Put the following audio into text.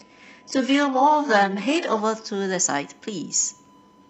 to view more of them head over to their site please